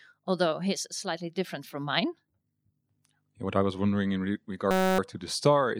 although his is slightly different from mine. Yeah, what I was wondering in re- regard to the star